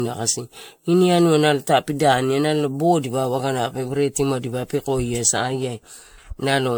dia, ini anua ita pidaniai bo dipa wagana peperetionua dipa pekoia saiai nalo